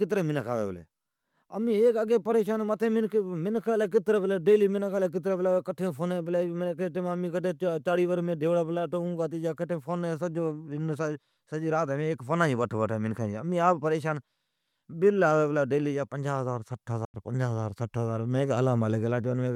کتری پلی آوی۔ ھمین امین بابی جی کرون یا منکھان جی کرون، روز الئی کتری منکھ پلی آوی۔ کی ٹیم مین چاڑیام ڈیھوڑا پلا ہے، ھیک فونا جی وٹھ وٹھان منکھین فونام ڈھر ئی نالین ڈیئی، ھیک امین آپ پریشان۔ ڈیلی جا بل پلا آوی پنجاھ ھزار سٹھ ھزار، مین لاچوان